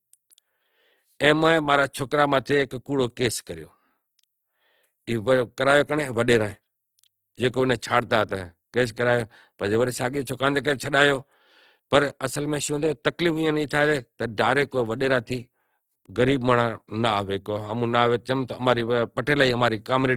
سوکراں ماتھے ہیک کوڑو کیس کریو کرایو کے وڈیراں جیکو اینا چھاڑتا ہتا پنڑ اصل غریب مانڑو وڈیراں ہمہوں ناں آوے چم اماری پٹیلی کامریڈی